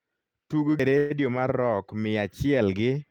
tug e redio mar rock mia achel gi